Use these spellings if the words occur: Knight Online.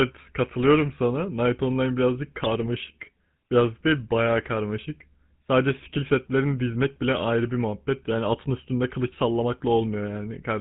Evet, katılıyorum sana. Knight Online birazcık karmaşık. Birazcık değil, bayağı karmaşık. Sadece skill setlerini dizmek bile ayrı bir muhabbet. Yani atın üstünde kılıç sallamakla olmuyor yani